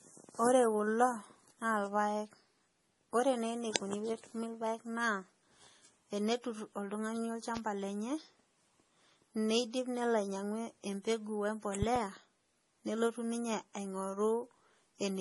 Ore kulo na irpaek ore enikuni petumi irpaek na tenetur oltungani olchamba lenye nidip nelo aingoru empeku embolea nidip nelo aingoru